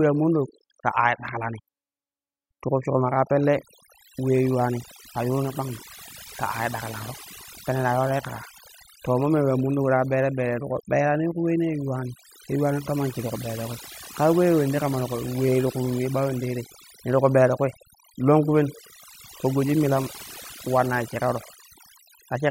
uleya mandok ta aci daklani ti ku shuklani kaa pelle ulee yuwani a yuuni kpangum ta aai daklaro pene to yoor ka ya to ma maa uleya mondok ya ya ɓere ɓere ti ku ɓeranii ku uleenee yuwani ye yuwani tomon shi ti ku ɓero kui kaa ulee ulende kamati ku ulee ti ku ye ɓa ulendei te ne ti ku ɓero kuli longku ulen fo goji inilam ulannai shekero, ta